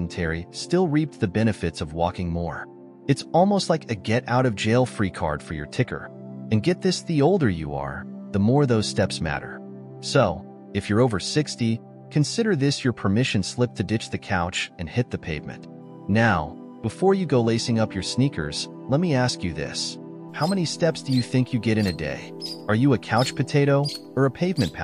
sedentary still reaped the benefits of walking more. It's almost like a get-out-of-jail-free card for your ticker. And get this, the older you are, the more those steps matter. So, if you're over 60, consider this your permission slip to ditch the couch and hit the pavement. Now, before you go lacing up your sneakers, let me ask you this. How many steps do you think you get in a day? Are you a couch potato or a pavement